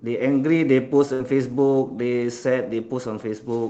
they angry they post on Facebook they sad they post on Facebook